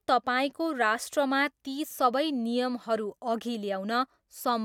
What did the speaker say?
तपाईँको राष्ट्रमा ती सबै नियमहरू अघि ल्याउन